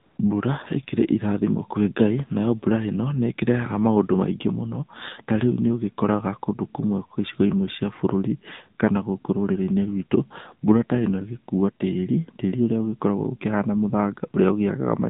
Mbura ĩkĩrĩ irathimo kwĩ Ngai, nayo mbura ĩno, nĩ ĩkĩrehaga maũndũ maingĩ mũno, ta rĩu nĩ ũgĩkoraga kũndũ kũmwe icigo imwe cia bũrũri, kana gũkũ rũrĩrĩ-inĩ rwitũ, mbura ta ĩno ĩgĩkua tĩri, tĩri ũrĩa ũgĩkoragwo ũkĩhana mũthanga ũrĩa ũgĩakaga